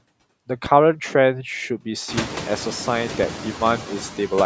the current trend should be seen as a sign that demand is stabilising